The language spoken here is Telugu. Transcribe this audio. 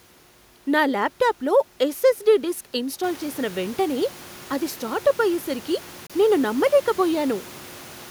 నా ల్యాప్టాప్లో ఎస్ఎస్డీ డిస్క్ ఇన్స్టాల్ చేసిన వెంటనే అది స్టార్ట్అప్ అయేసరికి నేను నమ్మలేకపోయాను.